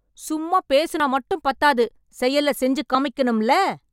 சும்மா பேசுனா மட்டும் பத்தாது செயல்ல செஞ்சு காமிக்கன்னுமில்ல